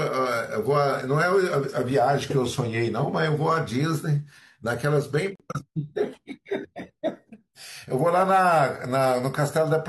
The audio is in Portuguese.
ah, eu vou. a- não é a, a viagem que eu sonhei, não, mas eu vou à Disney, naquelas bem. Eu vou lá na, na- no Castelo da